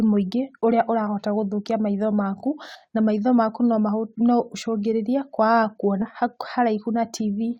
mũingĩ ũrĩa ũrahota gũthũkia maitho maku, na maitho maku noũcũngĩrĩrĩe kwagaga kwonaga haraihu na TV,